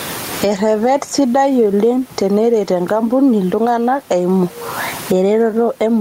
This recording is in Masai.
Errepet sidai oleng' teneret enkampuni iltung'ana eimu eretoto